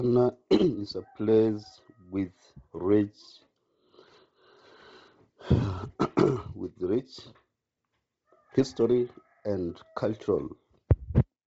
nata karsisisho sapuk e nkatini o utamadumi.